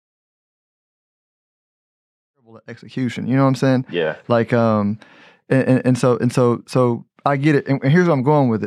he was spot on with a lot of his direction. He just was terrible at execution. You know what I'm saying? Yeah. Like um, and, and, and so and so so I get it. And, and here's where I'm going with it